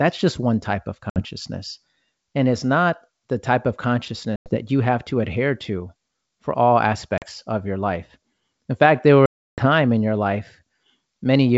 that's just one type of consciousness. And it's not the type of consciousness that you have to adhere to for all aspects of your life. In fact, there was time in your life many